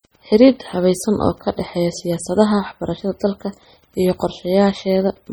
Xidhiidh habaysan oo ka dhexeeya siyaasadaha waxbarashada dalka iyo qorshayaasheeda